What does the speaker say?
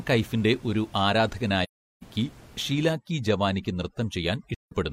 കൈഫിന്റെ ഒരു ആരാധകനായ വിക്കി, ഷീല കി ജവാനിയ്ക്ക് നൃത്തം ചെയ്യാൻ ഇഷ്ടപ്പെടുന്നു.